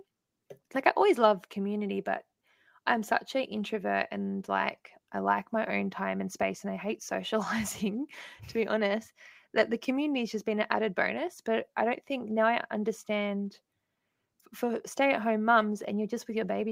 It's like I always love community, but I'm such an introvert and like I like my own time and space and I hate socializing, to be honest, that the community has just been an added bonus. But I don't think now I understand for stay at home mums and you're just with your baby